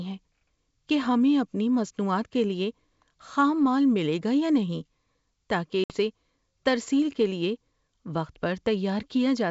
ہے کہ ہمیں اپنی مصنوعات کے لیے خام مال ملے گا یا نہیں تاکہ اسے ترسیل کے لیے وقت پر تیار کیا جا